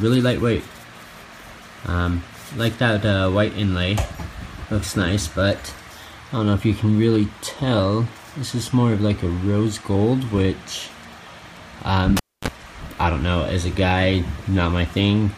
really lightweight. Um, like that uh, white inlay, looks nice, but I don't know if you can really tell. This is more of like a rose gold, which, um, I don't know, as a guy, not my thing.